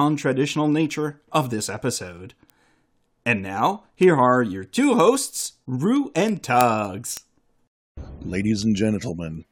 non traditional nature of this episode. And now, here are your two hosts, Rue and Tugs ladies and gentlemen,